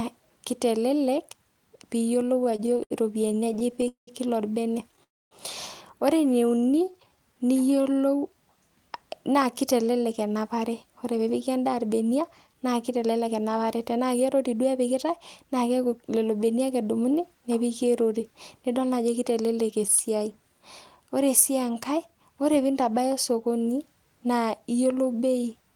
ene uni naa kitelelek enapare tenepiki endaa ilbeniak naa kitelelk enapare tenaa koo orori duo epikitae naa lelo beniak edumuni apiiik olori nidool naajo kitelek esiai oree sii enkae koree pii ntabaya sokoni naa iyiolou beii